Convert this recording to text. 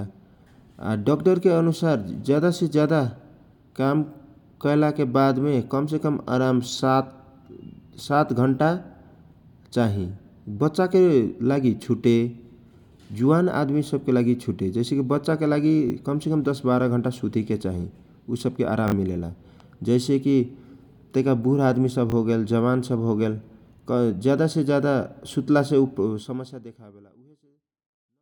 । डक्टरके अनुसार ज्यादा से ज्यादा काम कैलाके वादमे सा सात घण्टा चाही, बच्चाके लागि छुटे, जुवान आदमी के लागि छुटो जैसे कि बच्चा आदमीके कम से कम दश बाह्र घण्टा सुतेके चाही । उ सबके आराम मिलेला जैसे कि तैका बुर आदमी सब होगेल, जवान सब होगेल, ज्याद से ज्याद सुतला से समस्या देखावला ।